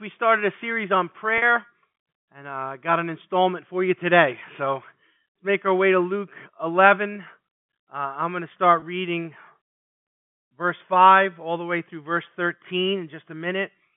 we started a series on prayer, and I uh, got an installment for you today. So let's make our way to Luke 11. Uh, I'm going to start reading verse 5 all the way through verse 13 in just a minute.